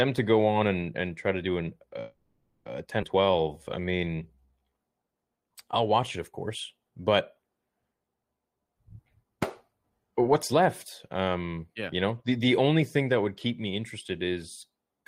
them to go on and, and try to do an uh, 10, 12, I mean, I'll watch it, of course, but what's left? Um, yeah, you know, the, the only thing that would keep me interested is